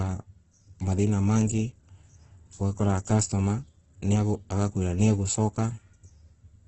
nginya customer arakwira nia gucoka